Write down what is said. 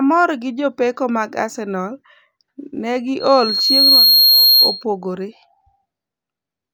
Mourinho:amor gi jopeko mag arsenali. negi or chieng'no ne ok opogore.